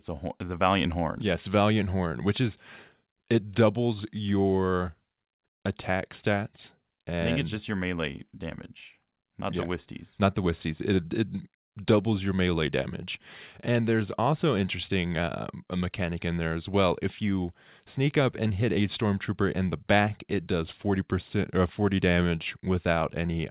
it's a hor- the valiant horn. Yes, valiant horn, which is it doubles your attack stats. I think it's just your melee damage not yeah. the Wisties. Not the Wisties. It, it doubles your melee damage. And there's also interesting uh, a mechanic in there as well. If you sneak up and hit a stormtrooper in the back, it does 40% or uh, 40 damage without any